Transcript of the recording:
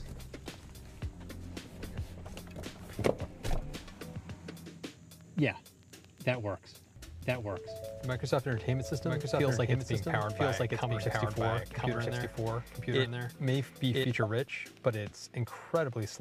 Yeah, that works. The Microsoft Entertainment System feels like it's being powered by a Commodore 64 computer in there. It may be feature rich, but it's incredibly